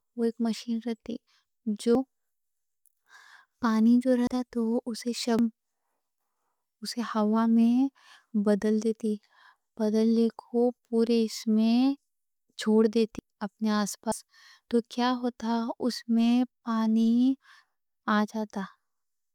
وہ ایک مشین رہتی جو پانی جو رہتا تو اُسے شبنم، اُسے ہوا میں بدل دیتی۔ بدلے کو پُورا اس میں چھوڑ دیتی اپنے آس پاس۔ تو کیا ہوتا، اس میں پانی آ جاتا۔